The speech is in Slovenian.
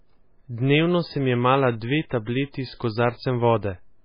Dnevno sem jemala dve tableti s kozarcem vode.